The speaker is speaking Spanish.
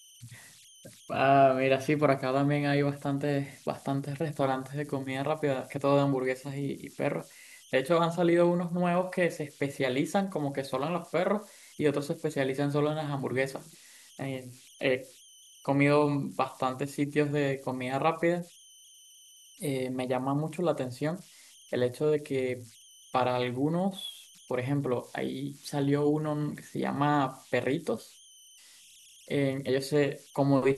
Ah, mira, sí, por acá también hay bastantes, bastantes restaurantes de comida rápida, más que todo de hamburguesas y, y perros. De hecho, han salido unos nuevos que se especializan como que solo en los perros y otros se especializan solo en las hamburguesas. Eh, he comido bastantes sitios de comida rápida eh, me llama mucho la atención el hecho de que para algunos, por ejemplo, ahí salió uno que se llama Perritos. Eh, ellos se, como